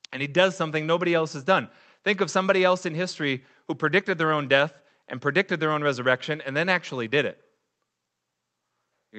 and he does something nobody else has done. Think of somebody else in history who predicted their own death and predicted their own resurrection and then actually did it. You